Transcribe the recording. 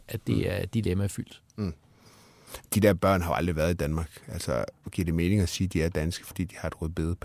at det mm. er dilemmafyldt. Mm de der børn har aldrig været i Danmark. Altså, giver det mening at sige, at de er danske, fordi de har et rødbedepas?